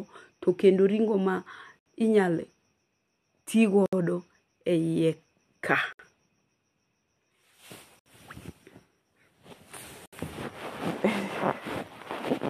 To kendo ring'o minyalo ti godo e yie ka.